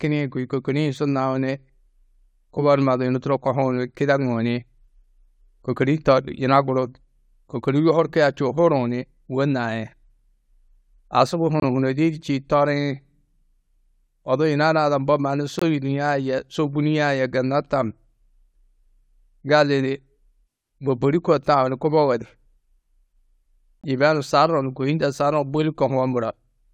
kidekinĩ kôi kôkori-ĩ hi su nau ni kubo numa du yunu turo kohuũ ni kideŋuũ ni kôkori to yina guru kôkori yuhurkia čûo huruũ ni wô nai. Asubu hunu hûrodi-ĩ čiĩ toriĩ. Odu yina naa ada mbo mannu su yûdiã yê su bûniã yê gunna tam. Gali ni bôkori koo tau ni kubogo di yibenu sarru ni kôi hundã sarruũ bôli kohuwo muro.